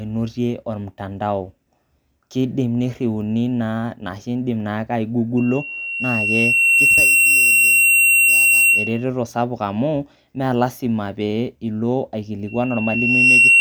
ainotie ormutandao kidim niriuni naa anashe indim naake aigogulo naake kisaidia oleng'. Keeta ereteto sapuk amu me lasima pee ilo aikilikuan ormalimui